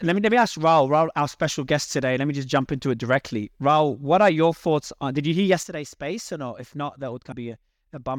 me, let me ask Raoul, Raoul, our special guest today. Let me just jump into it directly. Raoul, what are your thoughts on, did you hear yesterday's space or not? If not, that would kind be a, a bummer.